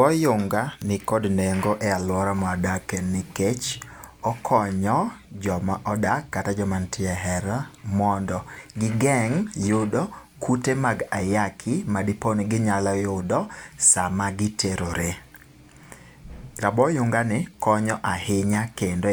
yunga nikod nengo e alwora mawadake nikech okonyo joma odak kata joma nitie e hera mondo gigeng' yudo kute mag ayaki madipo ni ginyalo yudo sama giterore. Rabo yunga ni konyo ahinya kendo